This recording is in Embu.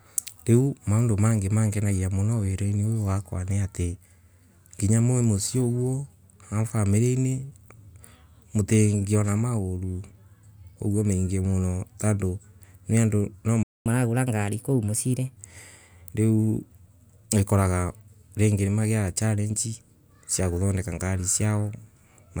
Maundu mengi nangenagia muno cuirari uyu wakwa ni ati nginya mwi musii kana family yaku ndingiona mathina uguo mengi muno tondu nginya andu nimaragura ngari na kou musiiri ringi nimagea challenge ya kuthondeka ngari na